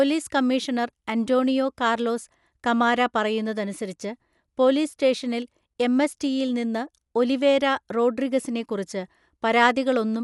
Police commissioner Antonio Carlos Camara പറയുന്നതനുസരിച്ച്, police സ്റ്റേഷനിൽ M. S. ടിയിൽ നിന്ന് ഒലിവേര റോഡ്രിഗസിനെക്കുറിച്ച് പരാതികളൊന്നും